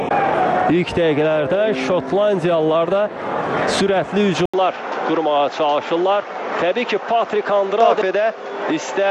İlk dəqiqələrdə Şotlandiyalılar da sürətli hücumlar qurmağa çalışırlar. Təbii ki, Patrik Andrade də istər